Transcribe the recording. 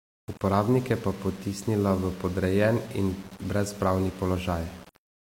Uporabnike pa potisnila v podrejen in brezpravni položaj.